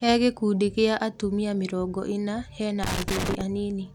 He gĩkundi gĩa atumia mĩtongo ĩna hena athuri anini.